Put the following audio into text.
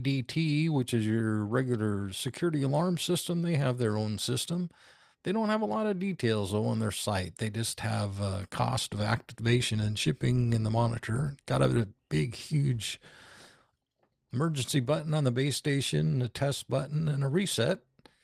ADT, which is your regular security alarm system. They have their own system. They don't have a lot of details though on their site. They just have uh, cost of activation and shipping in the monitor. Got a big, huge emergency button on the base station, a test button, and a reset